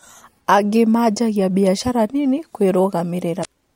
Angĩ manjagia biacara nini kwĩrũgamĩrĩra